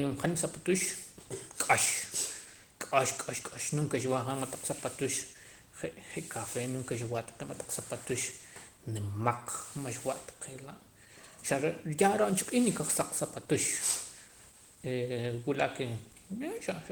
han nisapaatux k'ox k'ox k'ox nunca xniwaa han la sapaatux je' je' café nunca xniwaa taqee' ma' taq sapaatux nimaq maxwa' taqee' laa' xa re' ya ro'na cha q'iij nikoj saq sapaatux e wula' ke xa